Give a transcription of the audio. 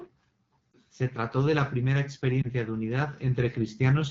Se trató de la primera experiencia de unidad entre cristianos